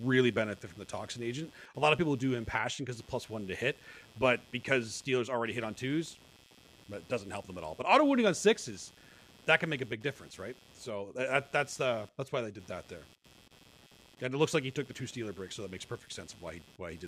really benefit from the toxin agent. A lot of people do impassion because it's plus one to hit, but because stealers already hit on twos, it doesn't help them at all. But auto wounding on sixes, that can make a big difference, right? So that, that's the that's why they did that there. And it looks like he took the two Stealer breaks, so that makes perfect sense of why he why he did